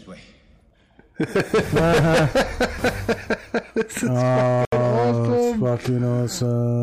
way. this is oh, fucking awesome. fucking awesome.